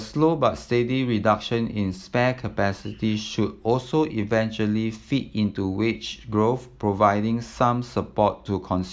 slow but steady reduction in spare capacity should also eventually feed into which growth providing some support to